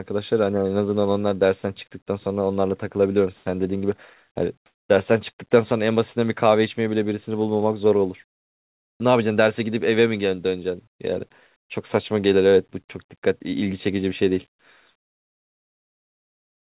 arkadaşlar hani en azından onlar dersten çıktıktan sonra onlarla takılabiliyorum. Sen dediğin gibi hani dersten çıktıktan sonra en basitinden bir kahve içmeye bile birisini bulmamak zor olur. Ne yapacaksın? Derse gidip eve mi gel döneceksin? Yani çok saçma gelir evet bu çok dikkat ilgi çekici bir şey değil.